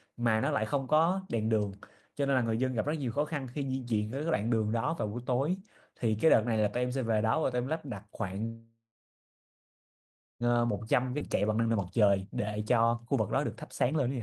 mà nó lại không có đèn đường cho nên là người dân gặp rất nhiều khó khăn khi di chuyển cái đoạn đường đó vào buổi tối thì cái đợt này là tụi em sẽ về đó và tụi em lắp đặt khoảng ờ, 100 cái chạy bằng năng lượng mặt trời để cho khu vực đó được thắp sáng lên nè